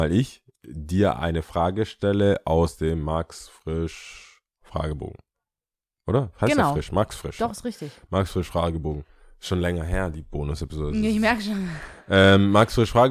ich, dir eine Frage stelle aus dem Max Frisch Fragebogen. Oder? Heißt genau. frisch? Max Frisch. Doch, ist richtig. Max Frisch Fragebogen. Schon länger her, die Bonus-Episode. Ich merke schon. Ähm, Max Frisch